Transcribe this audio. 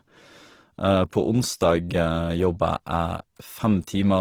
På onsdag jobba jeg fem timer.